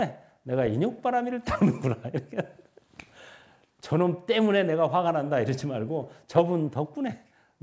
내가 인욕바람이 닦는구나. 이렇게. 저놈 때문에 내가 화가 난다. 이러지 말고 저분 덕분에